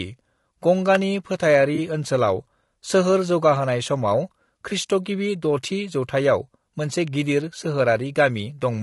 गंगानि फोथारारि ओनसोलाव सोहोर जौगाहोनाय समाव खृष्टगिबि द'थि जौथायाव मोनसे गिदिर सोहोरारि गामि दंमोन।